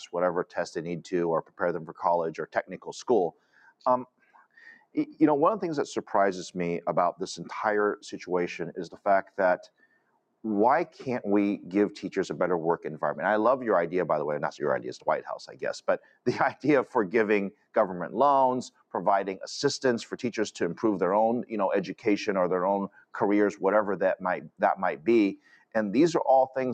whatever test they need to or prepare them for college or technical school. Um, you know, one of the things that surprises me about this entire situation is the fact that why can't we give teachers a better work environment? I love your idea, by the way, not your idea, it's the White House, I guess, but the idea for giving government loans, providing assistance for teachers to improve their own, you know, education or their own careers, whatever that might that might be. And these are all things